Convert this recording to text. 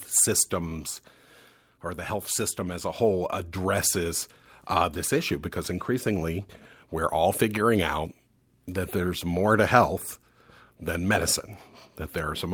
systems or the health system as a whole addresses uh, this issue because increasingly we're all figuring out that there's more to health than medicine, that there are some